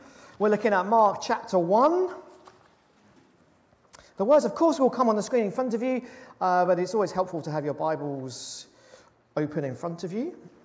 We're looking at Mark chapter 1. The words, of course, will come on the screen in front of you, uh, but it's always helpful to have your Bibles open in front of you